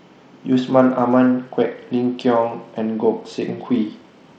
Yusman Aman Quek Ling Kiong and Goi Seng Hui